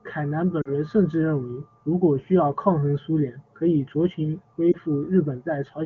凯南本人甚至认为，如果需要抗衡苏联，可以酌情恢复日本在朝